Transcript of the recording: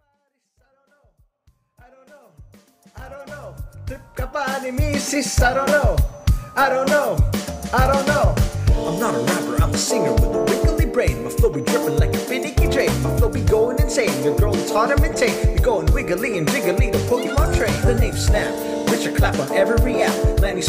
Paris. I don't know. I don't know. I don't know. Trip ka pa ni Mrs. I don't know. I don't know. I don't know. I'm not a rapper. I'm a singer with a wiggly brain. My flow be dripping like a finicky train. My flow be going insane. Your girl is hard to maintain. You're going wiggly and jiggly. to Pokemon train. The name Snap with your clap every app. Lanny's